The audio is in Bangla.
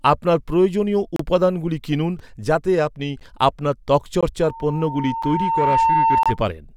আপনার প্রয়োজনীয় উপাদানগুলি কিনুন, যাতে আপনি আপনার ত্বকচর্চার পণ্যগুলি তৈরি করা শুরু করতে পারেন।